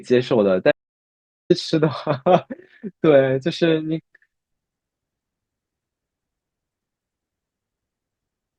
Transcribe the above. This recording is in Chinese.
接受的，但期吃的话，对，就是你，